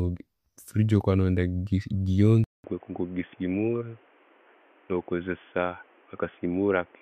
Fridge owo'kuba no'yenda giyonja rundi nko'gisimura, no'kozesa akasimura